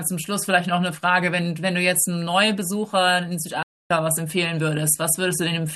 zum Schluss vielleicht noch eine Frage, wenn, wenn du jetzt einem Neubesucher in Südafrika was empfehlen würdest, was würdest du denen